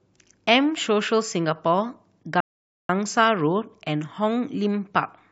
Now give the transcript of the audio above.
M Social Singapore Gangsa Road and Hong Lim Park